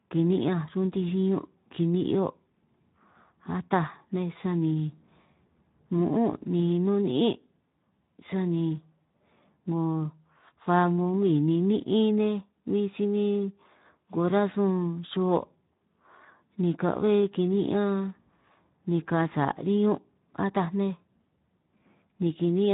kini'hiaj runtij riñun' kinihio' ataj nej, sani mu'ún' ni nun ni'ín' sani 'ngo ba 'ngo ngwii ni ni'in nej bin si huin 'ngo rasun xo', ni ka'be kini'ñan ni ka sa' riñun' ataj nej ni kini'ñanj